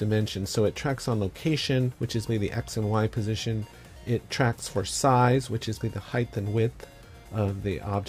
dimensions. So it tracks on location, which is the X and Y position. It tracks for size, which is the height and width of the object